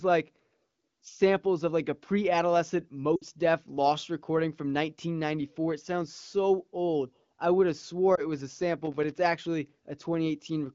like samples of like a pre adolescent Mos Def lost recording from 1994. It sounds so old. I would have swore it was a sample, but it's actually a 2018